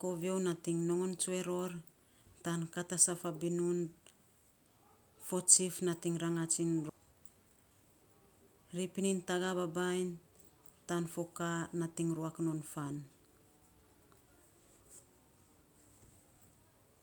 kovio nating nongon tsue ror tan kat saf a binun fo chief nating rangats iny ri pininy taga babainy tau for a ka nating ruak non fan.